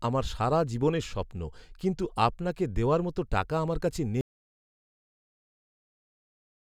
আমার সারাজীবনের স্বপ্ন, কিন্তু আপনাকে দেওয়ার মতো টাকা আমার কাছে নেই,